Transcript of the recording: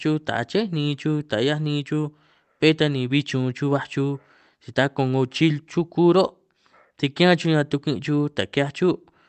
chuj taj ché nni chuj taj nni chuj bé ta ni bin chun chuj baj chuj ta ko'ngo chil chuku ro', tikián chu riñan tukwin' chuj ta ki'hiaj chú'